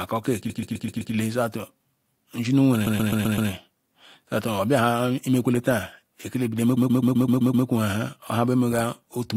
maka okah ekile so that njinu nwere that obah nhe-emekwele tah edido meku-ah nhehaweh megah etu